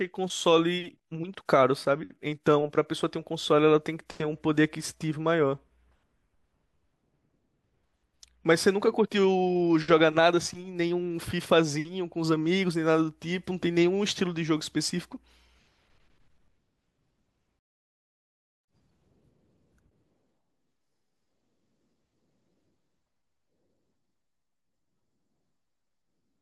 console muito caro, sabe? Então, pra pessoa ter um console, ela tem que ter um poder aquisitivo maior. Mas você nunca curtiu jogar nada assim, nenhum FIFAzinho com os amigos, nem nada do tipo, não tem nenhum estilo de jogo específico?